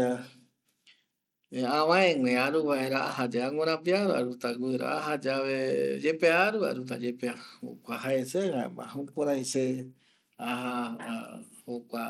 amaere aru vaera yepea aesa ye yepea aruta, jaema jukurai se aja jokua